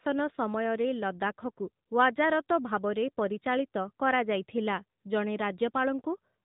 ଶାସନ ସମୟରେ ଲଦାଖକୁ ୱାଜାରତ ଭାବରେ ପରିଚାଳିତ କରାଯାଇଥିଲା, ଜଣେ ରାଜ୍ୟପାଳଙ୍କୁ